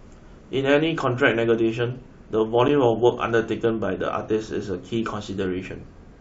in any contract negotiation the volume of work undertaken by the artiste is a key consideration